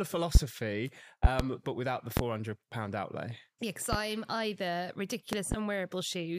philosophy, um, but without the four hundred pound outlay. Yeah, because I'm either ridiculous and wearable shoes